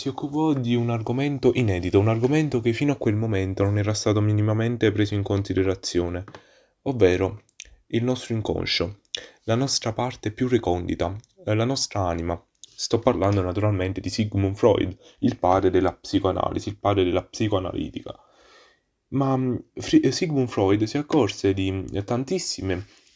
occupò di un argomento inedito, un argomento che fino a quel momento non era stato minimamente preso in considerazione, ovvero il nostro inconscio, la nostra parte più recondita, la nostra anima. Sto parlando naturalmente di Sigmund Freud, il padre della psicoanalisi, il padre della psicoanalitica. Ma mh, mm, eh, Sigmund Freud si accorse di mh, mm, tantissimi